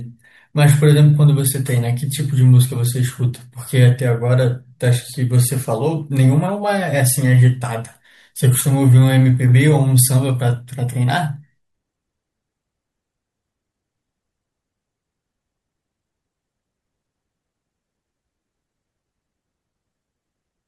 Mas, por exemplo, quando você tem, né, que tipo de música você escuta? Porque até agora, das que você falou, nenhuma é, uma, é assim, agitada. Você costuma ouvir um MPB ou um samba para treinar?